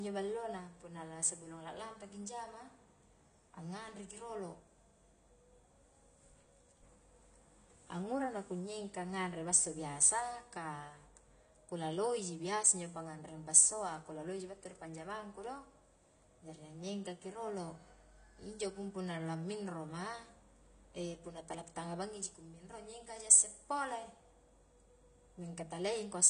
injo ballona punna la sebelum la lampaki anjama a nganreki rolo, angura naku nyengka nganre bakso biasa, ka kulaloiji biasa pangangreanga bassoa, kulaloiji battu ri panjamagku do, jari anyengkaki rolo, injopun punna la minroma, punna tala tanga bangiji ku minro, nyengkaja isse pole, mingka taliaji